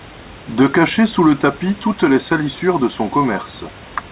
De cacher sous le tapis toutes les salissures de son commerce.